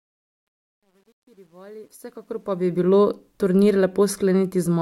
se poznamo, smo veliki rivali, vsekakor pa bi bilo turnir lepo skleniti z